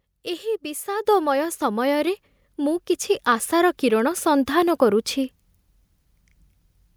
ଏହି ବିଷାଦମୟ ସମୟରେ ମୁଁ କିଛି ଆଶାର କିରଣ ସନ୍ଧାନ କରୁଛି।